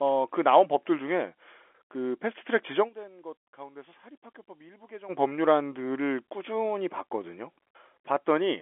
어, 그 나온 법들 중에 그 패스트트랙 지정된 것 가운데서 사립학교법 일부 개정 법률안들을 꾸준히 봤거든요. 봤더니